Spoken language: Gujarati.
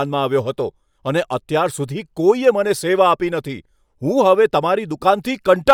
દુકાનમાં આવ્યો હતો અને અત્યાર સુધી કોઈએ મને સેવા આપી નથી. હું હવે તમારી દુકાનથી કંટાળ્યો